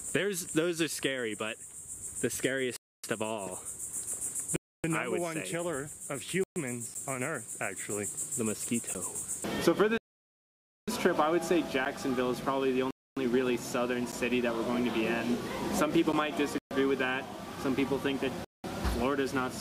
There's, those are scary, but the scariest of all the number one say. killer of humans on Earth, actually. The mosquito. So for this trip, I would say Jacksonville is probably the only really southern city that we're going to be in. Some people might disagree with that. Some people think that Florida is not